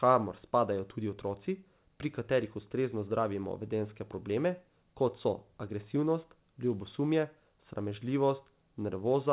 kamor spadajo tudi otroci, pri katerih ustrezno zdravimo vedenjske probleme, kot so agresivnost, ljubosumje, sramežljivost, nervoza